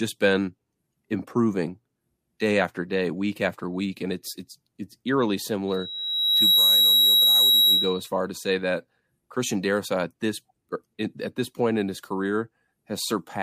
just been improving day after day, week after week, and it's it's it's eerily similar to Brian O'Neill. But I would even go as far to say that Christian Darrisaw at this er, at this point in his career has surpassed